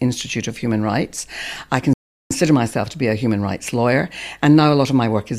Institute of Human Rights. I consider myself to be a human rights lawyer. And now a lot of my work is